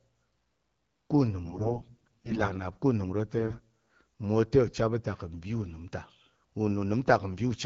ku unəm uro, i là nnap ku unəm uro te mwote ucha ɓu ta ka̱ mbi unəm ta unəm ta ka̱ mbi ucha